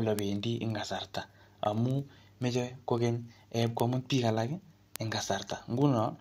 olependi en kasarta amun moche koken ipkomut biik alak en kasarta ngunon